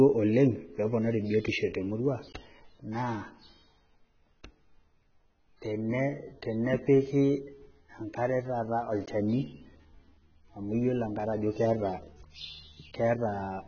oleng peponari biotisho oleng te murrua naa tene tenepiki enkare taata olchani amu iyiolo enkare ajo keeta keeta